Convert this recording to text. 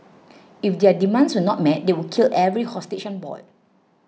if their demands were not met they would kill every hostage on board